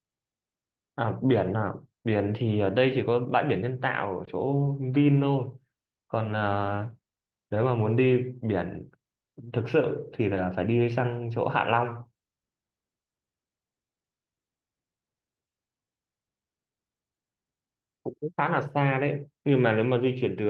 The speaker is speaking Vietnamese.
à biển à biển thì ở đây chỉ có bãi biển nhân tạo ở chỗ Vin thôi còn à, nếu mà muốn đi biển thực sự thì là phải đi sang chỗ Hạ Long cũng khá là xa đấy nhưng mà nếu mà di chuyển từ